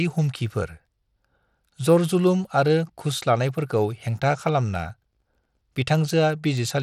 हुमखिफोर, जरजुलुम आरो घुस लानायफोरखौ हेंथा खालामना, बिथांजोआ बिजिरसालियाव